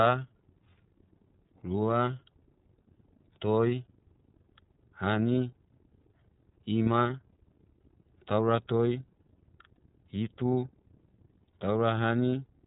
Ta. Rua. Toi. Hani. Ima. Taura toi. Hitu. Taura hani.